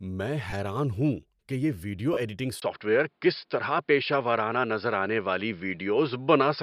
میں حیران ہوں کہ یہ ویڈیو ایڈیٹنگ سافٹ ویئر کس طرح پیشہ ورانہ نظر آنے والی ویڈیوز بنا